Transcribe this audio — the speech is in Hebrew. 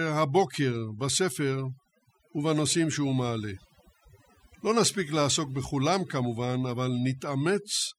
הבוקר בספר ובנושאים שהוא מעלה. לא נספיק לעסוק בכולם כמובן, אבל נתאמץ